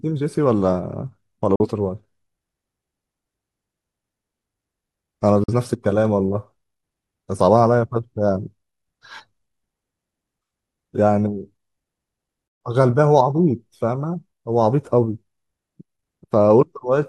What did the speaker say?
تيم جيسي ولا ولا وولتر وايت؟ انا بس نفس الكلام والله صعبان عليا فشخ يعني يعني غلبان هو عبيط فاهمه هو عبيط قوي فقلت الواد